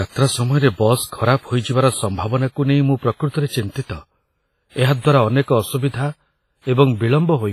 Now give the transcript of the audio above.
ଯାତ୍ରା ସମୟରେ ବସ୍ ଖରାପ ହୋଇଯିବାର ସମ୍ଭାବନାକୁ ନେଇ ମୁଁ ପ୍ରକୃତରେ ଚିନ୍ତିତ, ଏହାଦ୍ୱାରା ଅନେକ ଅସୁବିଧା ଏବଂ ବିଳମ୍ବ